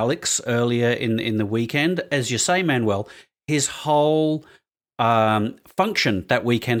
Alex earlier in in the weekend, as you say, Manuel, his whole um, function that weekend